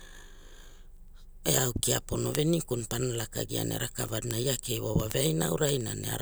ea kia pono veniku na para lakagia rakavana ia kei wa wa veaina aurai na ne